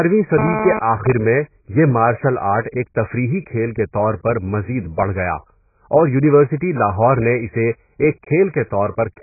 ویں صدی کے آخر میں یہ مارشل آرٹ ایک تفریحی کھیل کے طور پر مزید بڑھ گیا اور یونیورسٹی لاہور نے اسے ایک کھیل کے طور پر